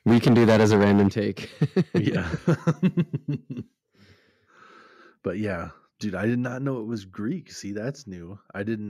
We can do that as a random take. yeah. but yeah, dude, I did not know it was Greek. See, that's new. I didn't